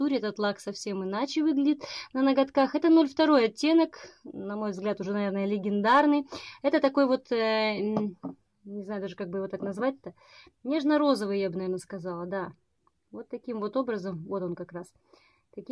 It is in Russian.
этот лак совсем иначе выглядит на ноготках. Это 0,2 оттенок, на мой взгляд, уже, наверное, легендарный. Это такой вот э, не знаю даже, как бы его так назвать-то. Нежно-розовый, я бы, наверное, сказала, да. Вот таким вот образом, вот он как раз. Таким